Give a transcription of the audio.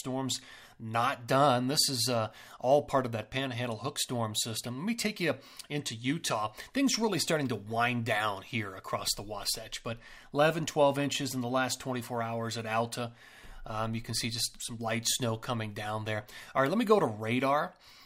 Storms not done. This is uh, all part of that Panhandle hook storm system. Let me take you into Utah. Things really starting to wind down here across the Wasatch, but 11, 12 inches in the last 24 hours at Alta. Um, you can see just some light snow coming down there. All right, let me go to radar.